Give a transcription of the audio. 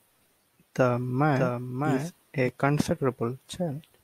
the Mire, is a considerable challenge.